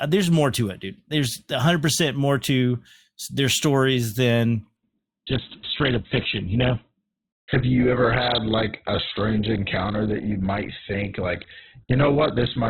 there's more to it, dude. There's 100 percent more to their stories than just straight up fiction, you know. Have you ever had like a strange encounter that you might think like, you know what, this might